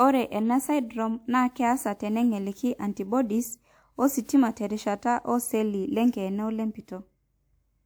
Ore enasindirom naa keasa teneng'eliki iantibodies ioshot ositima terishata oceelli lenkeene olempito.